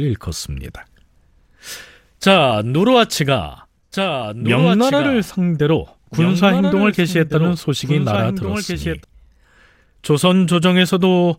일컫습니다. 자, 누르와치가 명나라를 상대로 군사 행동을 개시했다는 소식이 날아들었으니 조선 조정에서도